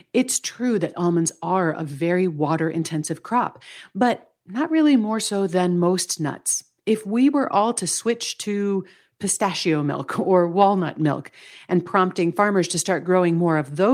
It's true that almonds are a very water intensive crop, but not really more so than most nuts. If we were all to switch to pistachio milk or walnut milk and prompting farmers to start growing more of those